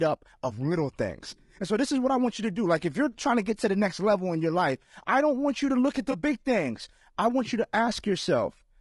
up of little things. And so this is what I want you to do. Like if you're trying to get to the next level in your life, I don't want you to look at the big things. I want you to ask yourself,